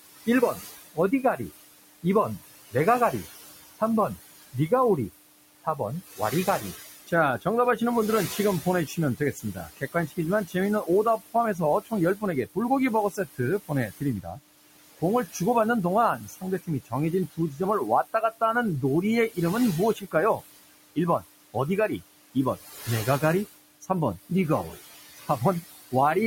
1번 어디가리 2번 내가 가리, 3번 니가 오리, 4번 와리가리. 자, 정답 아시는 분들은 지금 보내주시면 되겠습니다. 객관식이지만 재미있는 오답 포함해서 총 10분에게 불고기 버거 세트 보내드립니다. 공을 주고받는 동안 상대팀이 정해진 두 지점을 왔다 갔다 하는 놀이의 이름은 무엇일까요? 1번 어디 가리, 2번 내가 가리, 3번 니가 오리, 4번